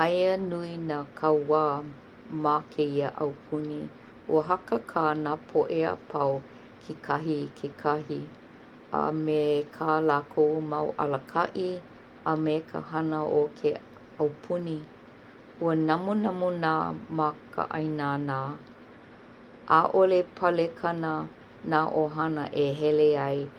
Aia nui nā kauā ma kēia ʻaupuni. Ua hakakā nā poʻe apau kekahi i kekahi a me kā lākou mau alakaʻi a me ka hana o ke ʻaupuni. Ua namunamu nā makaʻainanā. ʻAʻole palekana nā ʻohana e hele